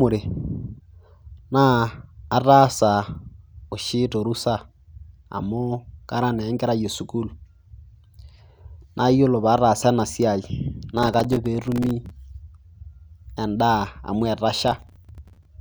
naa ataasa oshi torusa amu kara naa enkerai e sukul. Naa iyiolo paa taasa ena siai kajo pee etumi endaa amu etasha.